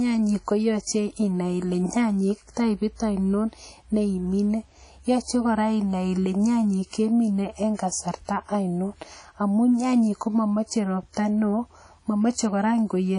nyanyik komoche inai ile nyanyik taibit ainon neiminee, yoche koraa inai ile nyanyik kemine en kasarta ainon omun nyanyik komomoche ropta neoo momoche koraa ngoeet